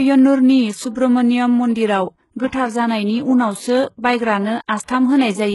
पय्यन्नूरनि सुब्रमण्यम मन्दिरआव गोथार जानायनि उनावसो बायग्रानो आस्थाम होनाय जायो।